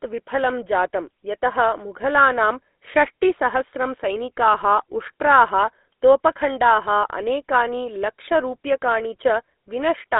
विफलं जातम्, यतः मुघलानां षष्टिसहस्रं सैनिकाः, उष्ट्राः, तोपखण्डाः, अनेकानि लक्षरूप्यकाणि च विनष्टानि,